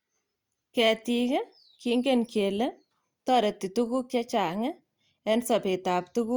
Ketiik kingen kele toreti tuguk che chang en sobetab tuguk